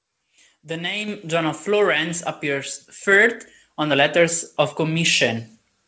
The name "John of Florence" appears third on the letters of commission.